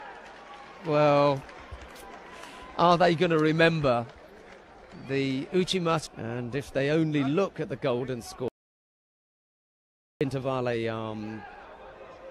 Well, are they going to remember the Uchimata? And if they only look at the golden score Quintavalle um,